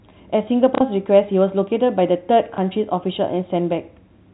at Singapore's request he was located by the third country's official and sent back